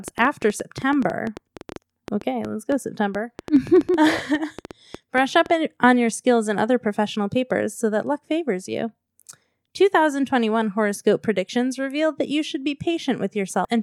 after September. Okay, let's go, September. Brush up in, on your skills and other professional papers so that luck favors you. 2021 horoscope predictions revealed that you should be patient with yourself and